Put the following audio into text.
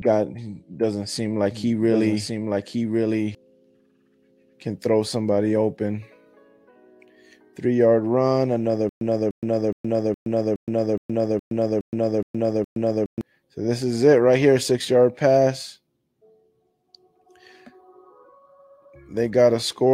got he doesn't seem like he really can throw somebody open. Three yard run, another So this is it right here, six yard pass. They got a score